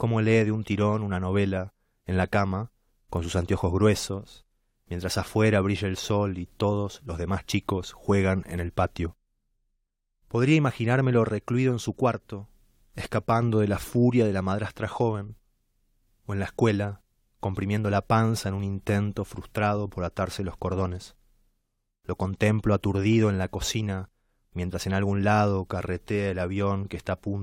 cómo lee de un tirón una novela en la cama, con sus anteojos gruesos, mientras afuera brilla el sol y todos los demás chicos juegan en el patio. Podría imaginármelo recluido en su cuarto, escapando de la furia de la madrastra joven, o en la escuela, comprimiendo la panza en un intento frustrado por atarse los cordones. Lo contemplo aturdido en la cocina, mientras en algún lado carretea el avión que está a punto